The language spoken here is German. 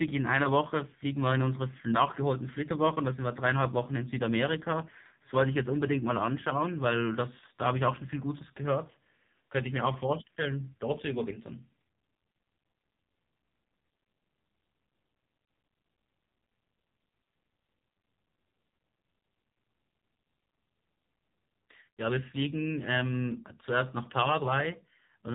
in einer Woche fliegen wir in unsere f- nachgeholten Flitterwochen. Da sind wir dreieinhalb Wochen in Südamerika. Das wollte ich jetzt unbedingt mal anschauen, weil das, da habe ich auch schon viel Gutes gehört. Könnte ich mir auch vorstellen, dort zu überwintern. Ja, wir fliegen ähm, zuerst nach Paraguay und